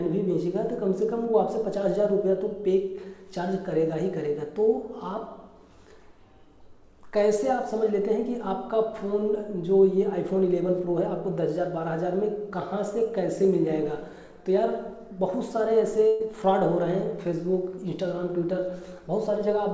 भी बेचेगा तो कम से कम वो आपसे पचास हज़ार रुपया तो पे चार्ज करेगा ही करेगा तो आप कैसे आप समझ लेते हैं कि आपका फ़ोन जो ये आईफोन 11 प्रो है आपको दस हज़ार बारह हज़ार में कहाँ से कैसे मिल जाएगा तो यार बहुत सारे ऐसे फ्रॉड हो रहे हैं फेसबुक इंस्टाग्राम ट्विटर बहुत सारी जगह आप